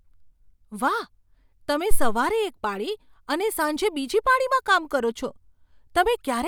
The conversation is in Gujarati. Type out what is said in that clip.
વાહ! તમે સવારે એક પાળી અને સાંજે બીજી પાળીમાં કામ કરો છો! તમે ક્યારેય